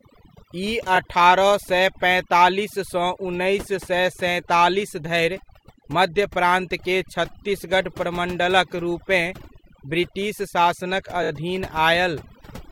ई अठारह सए पैंतालीस सँ उन्नैस सए सैंतालीस धरि मध्य प्रांत के छत्तीसगढ़ प्रमण्डलक रूपेँ ब्रिटिश शासनक अधीन आयल।